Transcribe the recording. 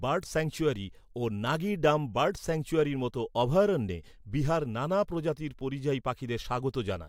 Bird sanctuary ও Nagi dam bird sanctuary মতো অভয়ারণ্যে বিহার নানা প্রজাতির পরিযায়ী পাখিদের স্বাগত জানায়।